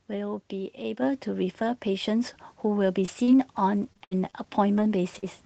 will be able to refer patients who will be seen on an appointment basis